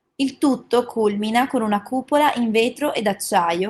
Il tutto culmina con una cupola in vetro ed acciaio,